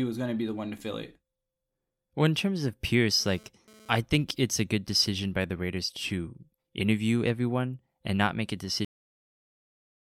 was going to be the one to fill it. Well, in terms of Pierce, like I think it's a good decision by the Raiders to interview everyone and not make a decision. minds